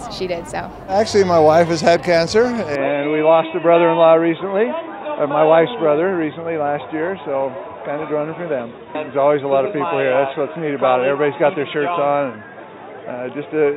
she did. So actually, my wife has had cancer, and we lost a brother-in-law recently, uh, my wife's brother recently last year. So kind of running for them. There's always a lot of people here. That's what's neat about it. Everybody's got their shirts on. Uh, just a,